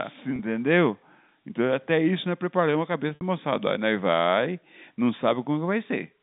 Você entendeu? Então, até isso nós né, preparamos a cabeça moçada. Aí nós vai, não sabe como que vai ser.